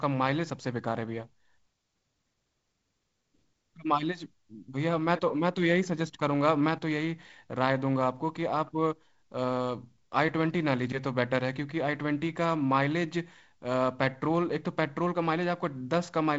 mileage सबसे बेकार है भैया माइलेज भैया मैं तो मैं तो यही सजेस्ट करूंगा मैं तो यही राय दूंगा आपको कि आप आई ट्वेंटी ना लीजिए तो बेटर है क्योंकि आई ट्वेंटी का माइलेज पेट्रोल एक तो पेट्रोल का माइलेज आपको दस का माइलेज